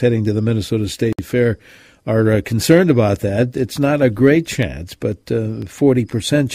heading to the Minnesota State Fair are uh, concerned about that. It's not a great chance, but 40% uh,